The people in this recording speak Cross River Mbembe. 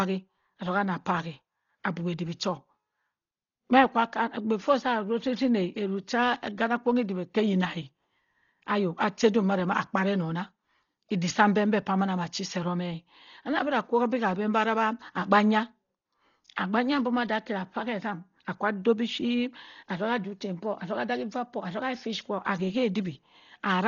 awaghe atogha ana poh ageh abuwe edibi cho meh kwa before kwa soh bne oshene eruk cha egena kwunhi edibo hih eyina ayok ache dwunk akpareh anona idik sah mbembe pamana achi seh eromeh anabora akwu abemba arawa agbanya agben ya, manda kera heh esang akwa ado beh shep atongha achen poh atagha adeghe eva poh atagha ice fish kwo ageh hih edibo arawa